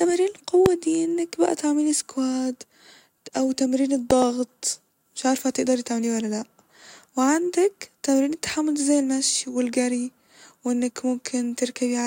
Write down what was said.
تمارين القوة دي انك بقى تعملي سكوات أو تمارين الضغط مش عارفه هتقدري تعمليه ولا لا ، وعندك تمارين التحمل دي زي المشي والجري ، وانك ممكن تركبي